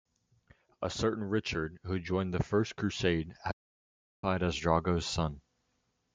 A certain Richard, who joined the First Crusade, has identified as Drogo's son.